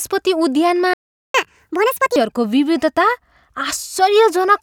वनस्पति उद्यानमा वनस्पतिहरूको विविधता आश्चर्यजनक